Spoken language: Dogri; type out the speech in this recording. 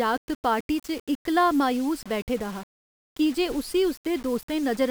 जागत पार्टी च इक्कला मायूस बैठे दा हा की जे उस्सी उसदे दोस्तें